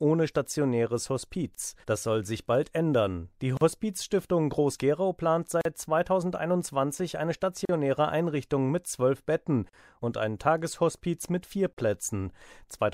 ohne stationäres Hospiz. Das soll sich bald ändern. Die Hospizstiftung Groß-Gerau plant seit 2021 eine stationäre Einrichtung mit zwölf Betten und ein Tageshospiz mit vier Plätzen.